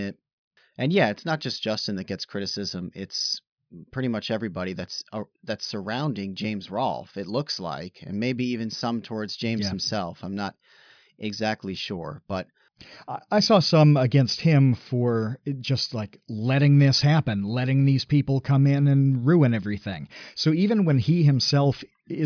it and yeah it's not just justin that gets criticism it's pretty much everybody that's uh, that's surrounding james rolfe it looks like and maybe even some towards james yeah. himself i'm not exactly sure but I saw some against him for just like letting this happen, letting these people come in and ruin everything. So even when he himself